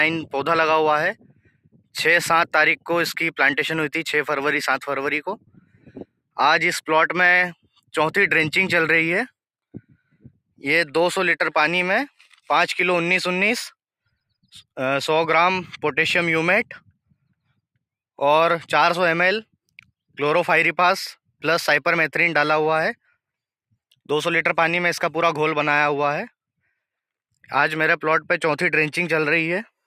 nine पौधा लगा हुआ है छः सात तारीख को इसकी प्लांटेशन हुई थी छः फरवरी सात फरवरी को आज इस प्लॉट में चौथी ड्रेंचिंग चल रही है ये 200 लीटर पानी में पाँच किलो उन्नीस उन्नीस सौ ग्राम पोटेशियम यूमेट और 400 सौ क्लोरोफाइरिपास प्लस साइपरमेथ्रिन डाला हुआ है 200 लीटर पानी में इसका पूरा घोल बनाया हुआ है आज मेरे प्लॉट पे चौथी ड्रेंचिंग चल रही है